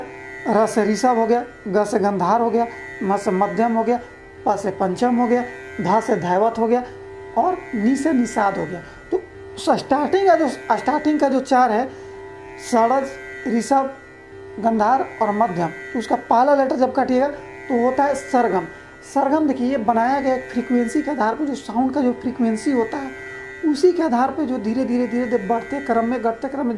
र से ऋषभ हो गया ग से गंधार हो गया म से मध्यम हो गया प से पंचम हो गया धा से धैवत हो गया और नी से निषाद हो गया तो स्टार्टिंग का जो स्टार्टिंग का जो चार है सड़ज ऋषभ गंधार और मध्यम तो उसका पहला लेटर जब काटिएगा तो होता है सरगम सरगम देखिए ये बनाया गया एक फ्रीक्वेंसी के आधार पर जो साउंड का जो फ्रीक्वेंसी होता है उसी के आधार पे जो धीरे धीरे धीरे धीरे बढ़ते क्रम में घटते क्रम में